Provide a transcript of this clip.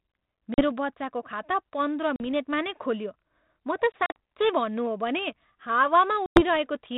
मेरो बच्चाको खाता पन्ध्र मिनेटमा नै खोलियो, म त साँच्चै भन्नु हो भने हावामा उडिरहेको